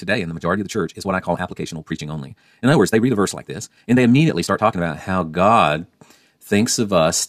today in the majority of the church is what I call applicational preaching only. In other words, they read a verse like this and they immediately start talking about how God thinks of us